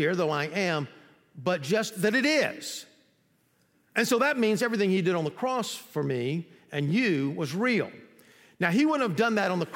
here, though I am, but just that it is. And so that means everything he did on the cross for me and you was real. Now, he wouldn't have done that on the